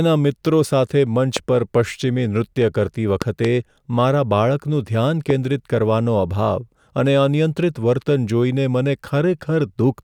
તેના મિત્રો સાથે મંચ પર પશ્ચિમી નૃત્ય કરતી વખતે મારા બાળકનું ધ્યાન કેન્દ્રિત કરવાનો અભાવ અને અનિયંત્રિત વર્તન જોઈને મને ખરેખર દુઃખ